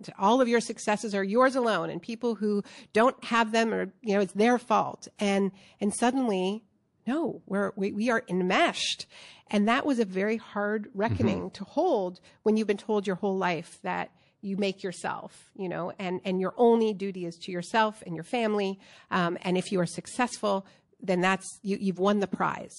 All of your successes are yours alone and people who don't have them are, you know, it's their fault. And and suddenly no, we're, we, we are enmeshed. And that was a very hard mm-hmm. reckoning mm-hmm. to hold when you've been told your whole life that you make yourself you know and and your only duty is to yourself and your family um, and if you are successful then that's you, you've won the prize,